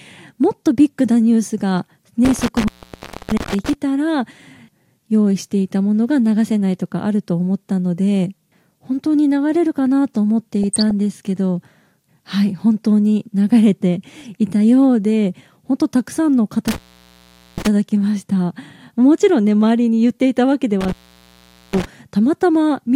もっとビッグなニュースが、ね、たら用意していたものが流せないとかあると思ったので本当に流れるかなと思っていたんですけどはい本当に流れていたようで本当たくさんの方ただきましたもちろんね周りに言っていたわけでたまたま見